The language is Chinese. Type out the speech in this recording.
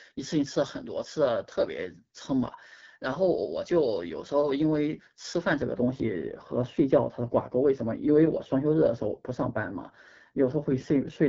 一次性吃了很多，吃的特别撑嘛。然后我就有时候因为吃饭这个东西和睡觉它是挂钩，为什么？因为我双休日的时候不上班嘛。有时候会睡睡